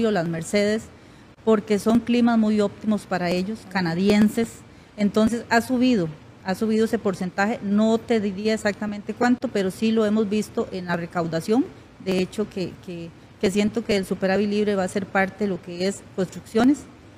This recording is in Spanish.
las Mercedes, porque son climas muy óptimos para ellos, canadienses. Entonces ha subido ha subido ese porcentaje, no te diría exactamente cuánto, pero sí lo hemos visto en la recaudación, de hecho que, siento que el superávit libre va a ser parte de lo que es construcciones,